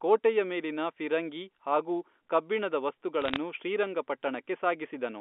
ಕೋಟೆಯ ಮೇಲಿನ ಫಿರಂಗಿ ಹಾಗೂ ಕಬ್ಬಿಣದ ವಸ್ತುಗಳನ್ನು ಶ್ರೀರಂಗಪಟ್ಟಣಕ್ಕೆ ಸಾಗಿಸಿದನು.